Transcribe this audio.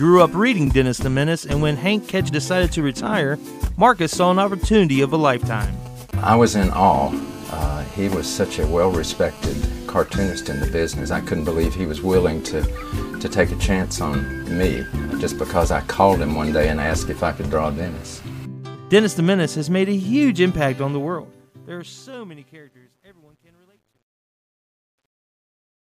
grew up reading Dennis the Menace, and when Hank Ketchum decided to retire, Marcus saw an opportunity of a lifetime. I was in awe uh, he was such a well-respected cartoonist in the business. I couldn't believe he was willing to, to take a chance on me just because I called him one day and asked if I could draw Dennis. Dennis the Menace has made a huge impact on the world. There are so many characters everyone can relate to. The favorite character in